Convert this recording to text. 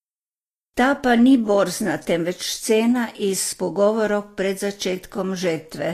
Ta pa ni borzna, temveč cena iz pogovorov pred začetkom žetve.